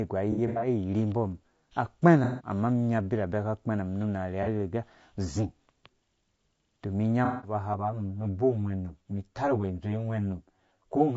anegwar ayeba irhimbo umum akpɛna ama umum inya abivabe aka akpɛna umum unum ana arherha arherha agɛ uzi domin inya akhapa ru umum ru ubo ungwɛ num umum itarwɛɛ indzowe ungwɛ num ko ungamɔ